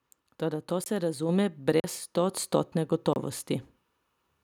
Toda, to se razume, brez stoodstotne gotovosti.